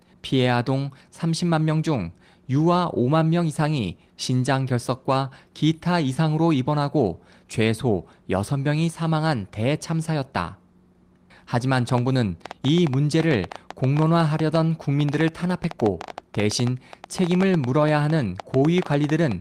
피해 아동 30만 명 중 유아 5만 명 이상이 신장 결석과 기타 이상으로 입원하고 최소 6명이 사망한 대참사였다. 하지만 정부는 이 문제를 공론화하려던 국민들을 탄압했고 대신 책임을 물어야 하는 고위 관리들은